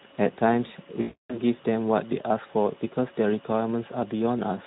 at times we give them what they ask for because their requirements are beyond us